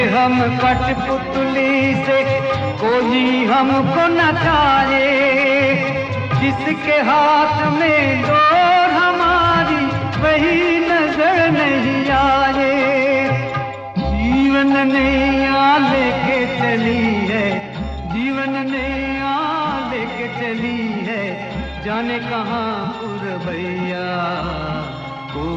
हम कठपुतली से कोई हमको चाहे जिसके हाथ में दो हमारी वही नजर नहीं आए जीवन नहीं लेके चली है जीवन आ लेके चली है जाने कहाँ पुर भैया